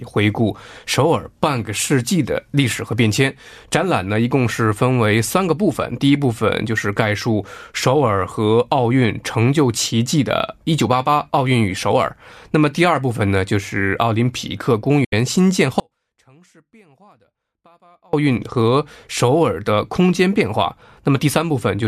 回顾首尔半个世纪的历史和变。千展览呢，一共是分为三个部分。第一部分就是概述首尔和奥运成就奇迹的1988奥运与首尔。那么第二部分呢，就是奥林匹克公园新建后运和首尔的空间变化。那么第三部分就